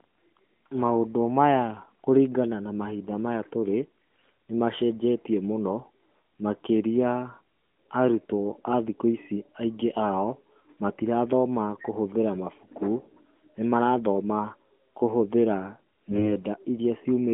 Maũndũ maya kũringana na mahinda maya tũrĩ, nĩ macenjetie mũno makĩria arutwo a thikũ ici angĩ a o, matirathoma kũhuthĩra mabuku, nĩ marathoma kũhũthĩra nenda irĩa